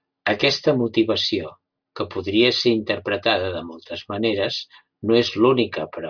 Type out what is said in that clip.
Aquesta motivació, que podria ser interpretada de moltes maneres, no és l'única, però.